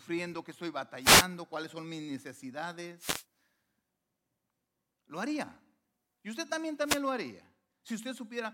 sufriendo, que estoy batallando, cuáles son mis necesidades. Lo haría. Y usted también, también lo haría. Si usted supiera